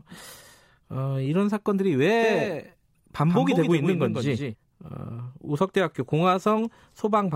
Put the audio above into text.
어, 이런 사건들이 왜 반복이 되고 있는 건지 어, 우석대학교 공화성 소방방재학과